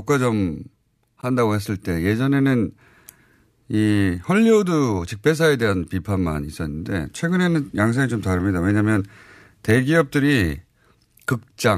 독과점 한다고 했을 때 예전에는 이 헐리우드 직배사에 대한 비판만 있었는데 최근에는 양상이 좀 다릅니다. 왜냐하면 대기업들이 극장,